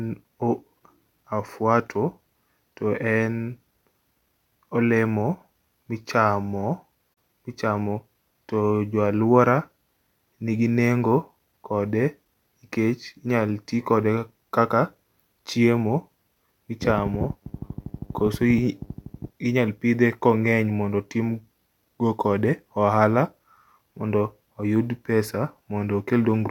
o afwato to en olemo michamo michamo to joo aluora nigi nengo kode nkech nyal tii kode kaka chiemo michamo koso ii inyal pidhe kong'eny mond otim gokode ohala mondo oyud pesa mondo okel dongrwuok